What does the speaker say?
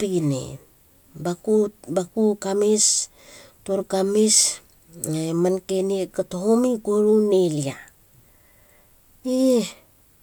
re baku kamis. tor kamis ne markeni e kato homi korune lia.